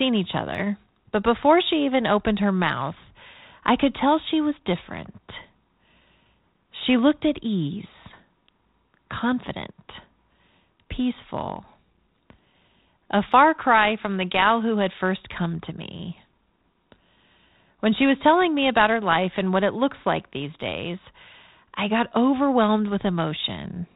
seen each other, but before she even opened her mouth, I could tell she was different. She looked at ease, confident, peaceful. A far cry from the gal who had first come to me. When she was telling me about her life and what it looks like these days, I got overwhelmed with emotion.